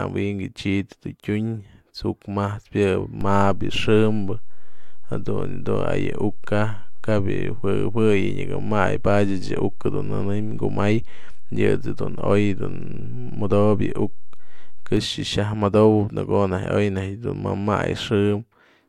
wi'inkë yë chid du tyun t'suk majt'spë yëbe, ma'abë yë xë'ëm, jadun yë dun a yë uk kaj yë jawë jawë nyaka ma'ay, padyë ech yë uk dun nënëm kumay, yë ejt's je dun oy mëdo'obyë yë uk këxë xiaj madowëp, në ko'o oy dun ja ma'ay dun xë'ëm